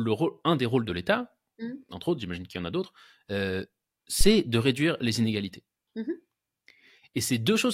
le rôle, un des rôles de l'État, mmh. entre autres, j'imagine qu'il y en a d'autres, euh, c'est de réduire les inégalités. Mmh et c'est deux choses